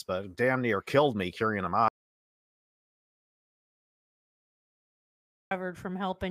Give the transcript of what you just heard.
but damn near killed me carrying them out recovered from helping